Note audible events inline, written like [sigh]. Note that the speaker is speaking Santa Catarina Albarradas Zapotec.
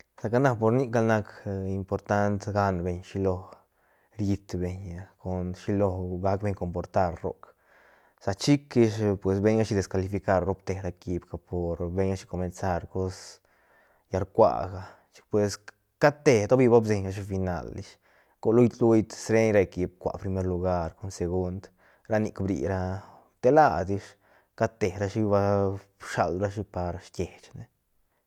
Saca na por nic gal nac [hesitation] important ganbeñ shilo riitbeñ con shilo gacbeñ comportar roc sa chic ish pues bein rashi descalificar rop te ra equip por beñrashi comensar cos llal rcuaga chic pues cat te tovi ba biseñrashi final ish col luit luit srein ra equip cua primer lugar con segund ra nic brira [hesitation] te lad ish cat te rashi va bisalrashi par kiechne